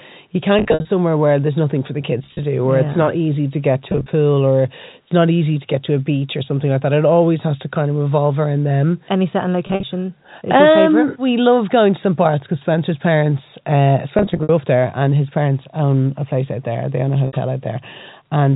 You can't go somewhere where there's nothing for the kids to do, or yeah. it's not easy to get to a pool, or it's not easy to get to a beach, or something like that. It always has to kind of revolve around them. Any certain location is your um, favorite? We love going to St Bart's because Spencer's parents, uh, Spencer grew up there, and his parents own a place out there. They own a hotel out there, and